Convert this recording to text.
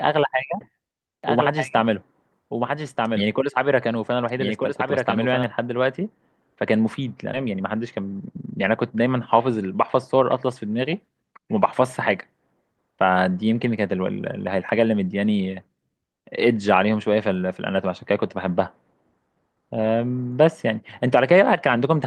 اغلى حاجة ومحدش استعمله يعني كل اصحابي ركنوه فانا الوحيد اللي است... كنت بستعمله يعني لحد دلوقتي فكان مفيد لان فاهم يعني ما حدش كان يعني انا كنت دايما حافظ ال... بحفظ صور اطلس في دماغي وما بحفظش حاجه فدي يمكن كانت ال... ال- الحاجه اللي مدياني ايدج عليهم شويه في ال... في الاناتومي عشان كده كنت بحبها أم، بس يعني انتوا على كده بقى كان عندكم